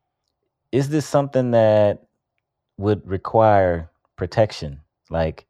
is this something that would require protection, like